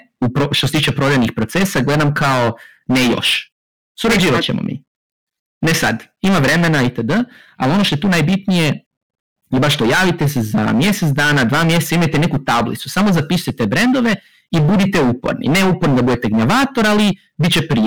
što se tiče prodajnih procesa, gledam kao ne još. Surađivat ćemo mi. Ne sad, ima vremena itd. Ali ono što je tu najbitnije, je baš to, javite se za mjesec dana, dva mjeseca, imajte neku tablicu, samo zapisujete brendove i budite uporni. Ne uporni da budete gnjavator, ali bit će